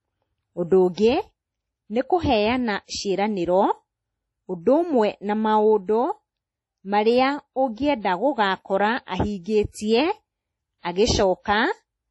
Ũndũ ũngĩ nĩ kũheyana ciĩranĩro ũndũ ũmwe na maũndu marĩa ũngĩenda gũgakora ahingĩtie agĩcoka